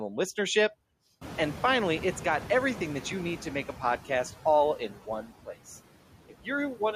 listenership. And finally, it's got everything that you need to make a podcast all in one place. If you want